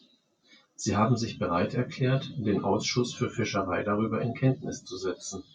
Sie haben sich bereit erklärt, den Ausschuss für Fischerei darüber in Kenntnis zu setzen.